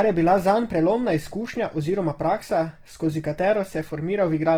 Kar je bila zanj prelomna izkušnja oziroma praksa, skozi katero se je formiral v